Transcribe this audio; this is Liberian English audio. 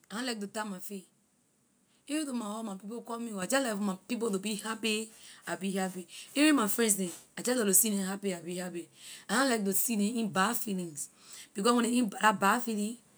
I na like to tie my face even to my house my people call me when I jeh like for my people to be happy I be happy even my friends neh I jeh like to see neh happy I be happy I na like to see neh in bad feelings because when ley in ba- la bad feelings